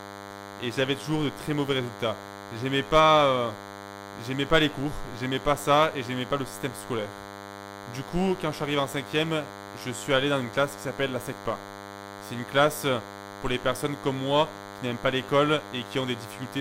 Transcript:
Et j'avais toujours de très mauvais résultats. J'aimais pas, euh, j'aimais pas les cours, j'aimais pas ça et j'aimais pas le système scolaire. Du coup, quand je suis arrivé en cinquième, je suis allé dans une classe qui s'appelle la SECPA. C'est une classe pour les personnes comme moi qui n'aiment pas l'école et qui ont des difficultés